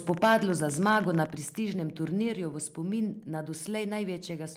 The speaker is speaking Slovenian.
spopadlo za zmago na prestižnem turnirju v spomin na doslej največjega